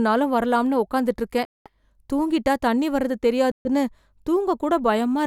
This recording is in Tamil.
வேணும்னாலும் வரலாம்னு உட்கார்ந்துட்டுருக்கேன். தூங்கிட்டா தண்ணி வர்றது தெரியாதுன்னு தூங்க கூட பயமா